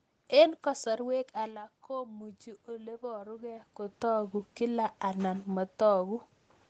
Eng' kasarwek alak komuchi ole parukei kotag'u kila anan matag'u